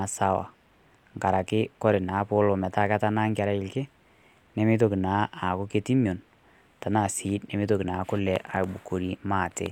sawa. Ng'araki kore naa pee eloo pataa entanak nkerai ilkii nemetoki naa akuu ketii meeon tana sii nimeintoki naa kulee aabukori maate.